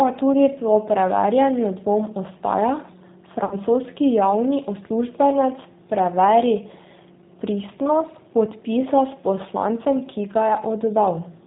pa tudi po preverjanju dvom ostaja, francoski javni uslužbenec preveri pristnost podpisa s poslancem, ki ga je oddal.